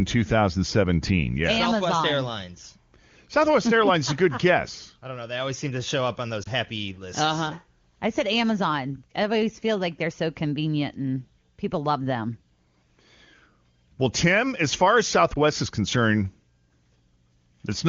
2017. Yeah. Southwest Airlines. Southwest Airlines is a good guess. I don't know. They always seem to show up on those happy lists. Uh-huh. I said Amazon. I always feel like they're so convenient and people love them. Well, Tim, as far as Southwest is concerned, it's